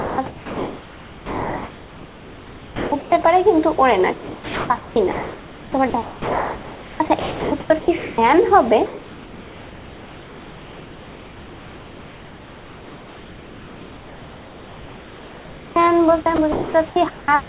আছে মানে উঠতে পারে কিন্তু ওড়ে না কিন্তু সে পাখি না কিন্তু আমার ডানা আছে আচ্ছা এটার উত্তর কি ফ্যান হবে ফ্যান বলতে আমি বোঝাতে চাচ্ছি হাত